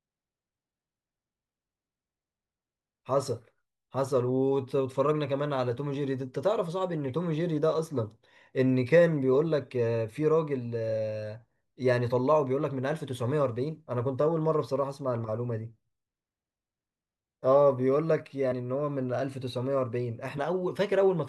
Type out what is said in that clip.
حصل حصل وت- واتفرجنا كمان على توم جيري ده انت تعرف يا صاحبي ان توم جيري ده اصلا ان كان بيقول لك آه، في راجل آه، يعني طلعه بيقول لك من 1940 انا كنت اول مرة بصراحة اسمع المعلومة دي اه بيقول لك يعني ان هو من 1940 احنا اول فاكر اول ما